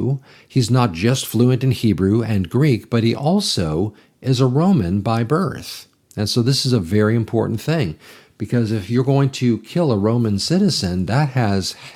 he's not just fluent in Hebrew and Greek, but he also is a Roman by birth. And so this is a very important thing because if you're going to kill a Roman citizen, that has